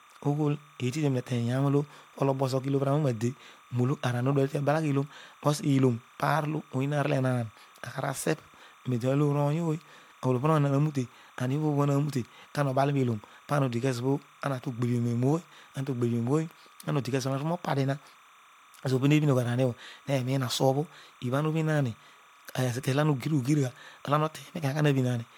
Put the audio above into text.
oyho eedi tenme eteny iyan olo aro o zogh llobhiawony roade rolo araani odual etu ebalagh llooro kus llooro paraer olo eliann akara aset reeti aloor ohy ooy olobhril owy haroute, ahie boobh haroute kona obatio ilooro pana odikezelo ana dogbe bhiomooy antaghebio reooy ana oditezelo ana oru pho padi na kzobho hebhilogh araahiobho ekoha ibha ara ubtim arn ikezolo ara ughi ughu kara otenglo